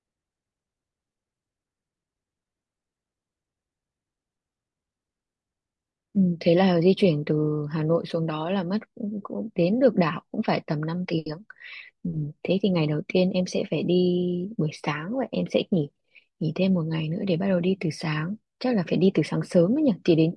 Ừ, thế là di chuyển từ Hà Nội xuống đó là mất cũng, cũng đến được đảo cũng phải tầm 5 tiếng. Ừ, thế thì ngày đầu tiên em sẽ phải đi buổi sáng và em sẽ nghỉ nghỉ thêm một ngày nữa để bắt đầu đi từ sáng. Chắc là phải đi từ sáng sớm ấy nhỉ, thì đến